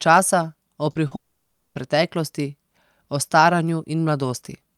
časa, o prihodnosti preteklosti, o staranju in mladosti.